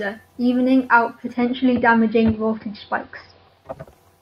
evening out potentially damaging voltage spikes.